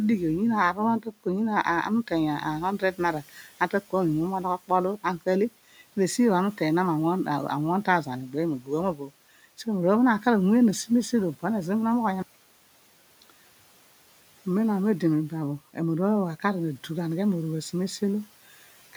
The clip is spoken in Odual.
adighi ana ubham anaira ana ta koni maar olo ana kale kedio esibho ana uteny nani ma one thousand ibeebi molo ana kaliom edian, igbeebh io ma- guugh amaho bh, so eman arooy na laar anweghi an miikanya bobonezo olo omin onnoghoruyan oho hu amem ami odi mibam